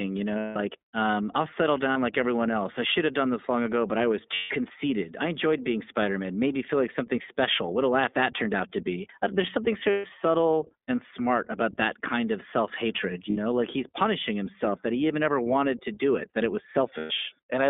you know, like, um, I'll settle down like everyone else. I should have done this long ago, but I was too conceited. I enjoyed being Spider Man, made me feel like something special. What a laugh that turned out to be. Uh, there's something sort subtle and smart about that kind of self hatred, you know, like he's punishing himself that he even ever wanted to do it, that it was selfish. And I